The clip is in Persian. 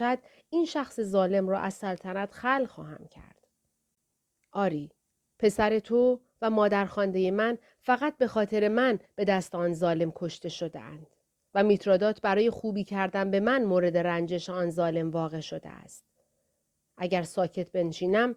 این شخص ظالم را از سلطنت خل خواهم کرد آری پسر تو و مادرخوانده من فقط به خاطر من به دست آن ظالم کشته شدهاند و میترادات برای خوبی کردن به من مورد رنجش آن ظالم واقع شده است اگر ساکت بنشینم